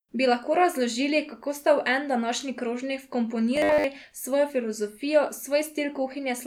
Bi lahko razložili, kako ste v en današnji krožnik vkomponirali svojo filozofijo, svoj stil kuhinje s